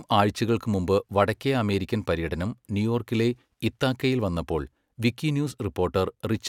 ആഴ്ചകൾക്ക് മുമ്പ് വടക്കേ അമേരിക്കൻ പര്യടനം ന്യൂയോർക്കിലെ ഇത്താക്കയിൽ വന്നപ്പോൾ വിക്കിന്യൂസ് റിപ്പോർട്ടർ